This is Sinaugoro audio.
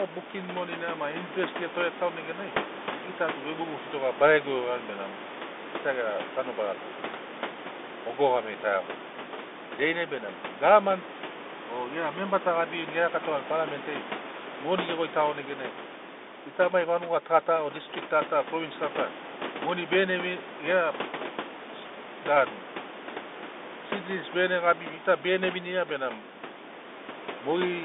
bukini monina ma intrest ge tore kauni neganai gita tu vebubufitoga barego ge gorani benamo gita gera tanobara tu ogogamiai ta iagoni dainai benamo gavamani o gera memba ta gabirini ge rakatogani palament ai moni ge goitagoni neganai gita mai vanuga ta ta o distrik ta ta provins ta ta moni begene vin gera se danu sidlins begene gabi gita begene vinira benamo mogeri